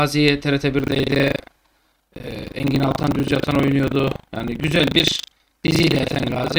Gazi TRT 1'deydi. Ee, Engin Altan Düzcatan oynuyordu. Yani güzel bir Dizi'de Ethem Gazi.